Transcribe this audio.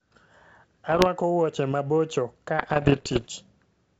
Arwako wuoche mabocho ka adhi tich